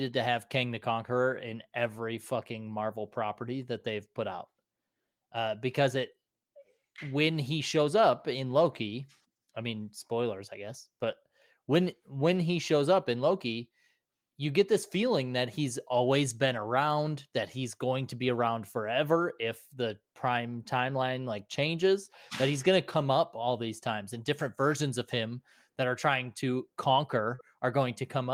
to have Kang the Conqueror in every fucking Marvel property that they've put out uh, because it when he shows up in Loki, I mean spoilers, I guess, but when when he shows up in Loki, you get this feeling that he's always been around, that he's going to be around forever if the prime timeline like changes, that he's going to come up all these times and different versions of him that are trying to conquer are going to come